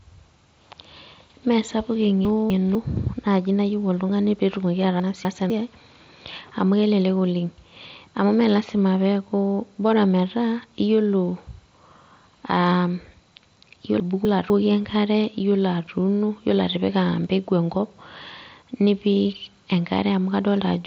Mee sapuk eng'eno naaji nayieu oltung'ani peetumoki ataasa ena siai amu kelelek oleng amu mee lazima peeku bora metaa iyiolo aa iyiolo atubukoki enkare iyiolo atuuno iyiolo atipika empeku enkop nipik enkare amu kadolita ajo